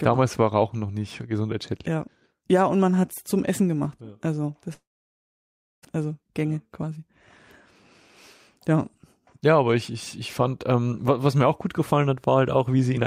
gemacht. Damals war Rauchen noch nicht gesundheitsschädlich. Ja. Ja, und man hat es zum Essen gemacht. Ja. Also, das also Gänge ja. quasi. Ja. Ja, aber ich, ich, ich fand, ähm, was, was, mir auch gut gefallen hat, war halt auch, wie sie ihn